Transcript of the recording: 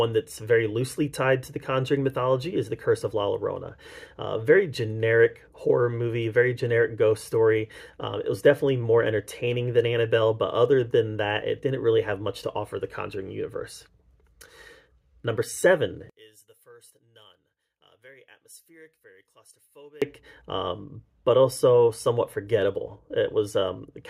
one that's very loosely tied to the Conjuring mythology, is The Curse of La Llorona. Uh, very generic horror movie, very generic ghost story. Uh, it was definitely more entertaining than Annabelle, but other than that, it didn't really have much to offer the Conjuring universe. Number seven is the first nun. Uh, very atmospheric, very claustrophobic, um, but also somewhat forgettable. It was um,